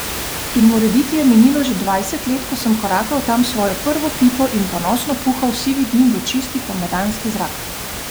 In morebiti je minilo že dvajset let, ko sem korakal tam s svojo prvo pipo in ponosno puhal sivi dim v čisti pomladanski zrak.